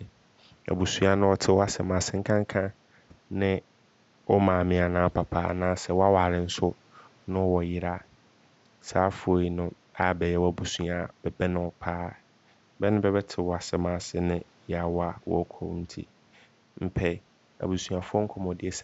abusua no ɔɔte w'asɛm ase nkanka ne wo maame anaa wo papa anaasɛ waware nso ne wo wɔ yere a, saafoɔ yi no a bɛyɛ w'abusua bɛbene wo paa. Bɛ ne bɛbɛte w'asɛm ase ne yaw a wɔɔkɔm nti mpɛ abusuafoɔ nkɔmmɔdie